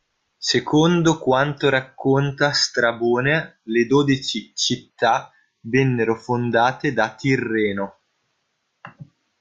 Secondo quanto racconta Strabone, le dodici città vennero fondate da Tirreno.